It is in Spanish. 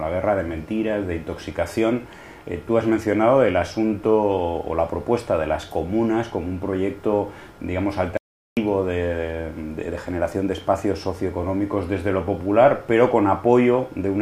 la guerra de mentiras, de intoxicación. Eh, tú has mencionado el asunto o la propuesta de las comunas como un proyecto, digamos, alternativo de generación de espacios socioeconómicos desde lo popular, pero con apoyo de un